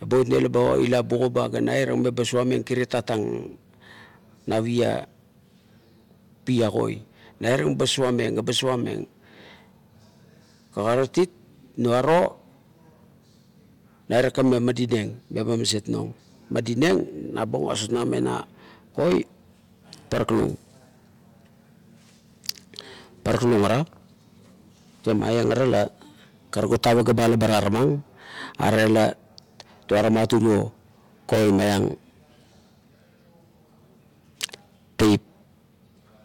Eba oineng laba ila bugan ba ga nairang meba kinat suamieng tatang na pia koi, nairang ba suamieng ga ba suamieng. kagarat it nuaro nairang meba madinieng me ba maset nong, medinieng nabung osutnang me na koi paraknung paraknung ara. Temaieng ara la karuk gat a paga ba la ba tarunang are la tuaramat uro koi maiang tuip